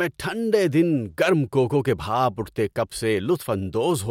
ٹھنڈے دن گرم کوکو کے بھاپ اٹھتے کپ سے لطف اندوز